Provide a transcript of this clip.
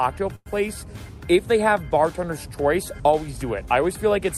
cocktail place. If they have bartender's choice, always do it. I always feel like it's